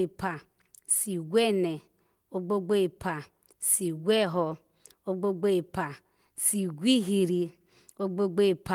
epa si gwone, ogbogbo epa sigwoho ogbogbo epa sigwohiri, ogbogbo epa